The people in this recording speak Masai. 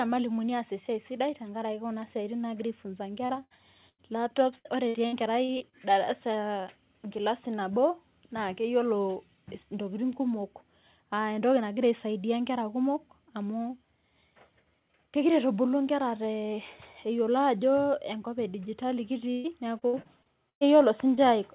ilmwalimuni aas esiai sidai aifunza ingera telaptops ore etii enkerai endarasa engilasi nabo naa keyiolo ntokiting kumok aa entoki nagira aisaidia nkera kumok aah kegira aitubulu ngera kumok itodolu ajo enkop edijitali kitii niaku keyiolo siininje